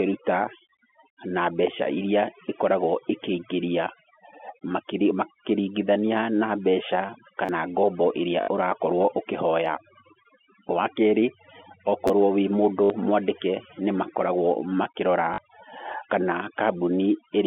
ũkĩruta, na mbeca irĩa ĩkoragwo ĩkĩingĩria. Makiri makĩringithania na mbeca kana ngombo ĩrĩa ũrakorwo ũkĩhoya. Wa keerĩ, okorwo wĩ mũndũ mwandĩke, nĩ makoragwo makĩrora kana kambuni